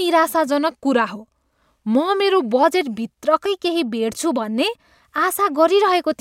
निराशाजनक कुरा हो। म मेरो बजेटभित्रकै केही भेट्छु भन्ने आशा गरिरहेको